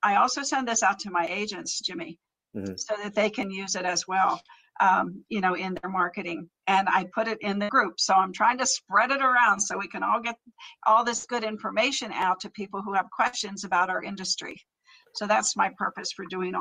I also send this out to my agents, Jimmy, mm-hmm. so that they can use it as well um, you know, in their marketing. And I put it in the group. So I'm trying to spread it around so we can all get all this good information out to people who have questions about our industry. So that's my purpose for doing